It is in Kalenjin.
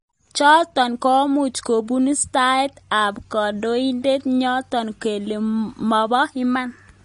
chotok komuch kobun istaet ab kandoindet ngenyor kele mabo iman.